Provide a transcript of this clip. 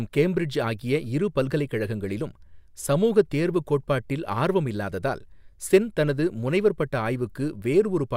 Cambridge ஆகிய இரு பல்கலைக்கழகங்களிலும் சமூகத் தேர்வுக் கோட்பாட்டில் ஆர்வம் இல்லாததால், சென் தனது முனைவர் பட்ட ஆய்வுக்கு வேறு ஒரு